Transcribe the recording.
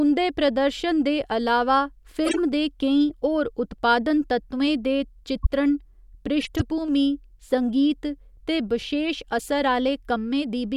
उं'दे प्रदर्शन दे अलावा, फिल्म दे केईं होर उत्पादन तत्वें ते चित्रण, पृश्ठभूमि संगीत ते बशेश असर आह्‌ले कम्में दी